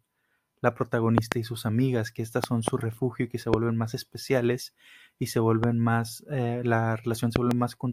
la protagonista y sus amigas, que estas son su refugio y que se vuelven más especiales y se vuelven más, eh, la relación se vuelve más